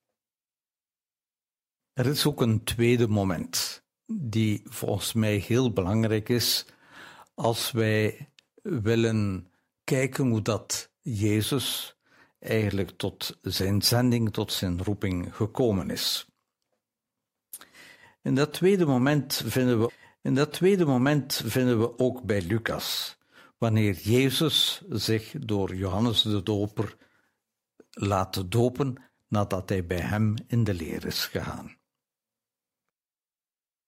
Er is ook een tweede moment die volgens mij heel belangrijk is als wij willen kijken hoe dat Jezus eigenlijk tot zijn zending, tot zijn roeping gekomen is. In dat tweede moment vinden we ook bij Lucas, wanneer Jezus zich door Johannes de Doper laat dopen nadat hij bij hem in de leer is gegaan.